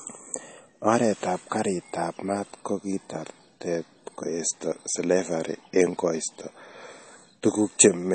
Oret ab karit ab mat ko kitartet koesto slavari, eng koisto tukuk chemeche